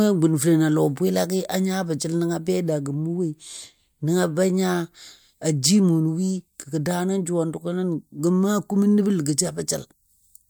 mou gun fəlen a lɔ bwɨlagi a nyabo jəl nənga be daagɔ mʊ woi, nənga be nya a ji mʊn wi gə gɔ da nən juwan dugalən gə maa kumɔ nəbəl gə jabɔ jəl.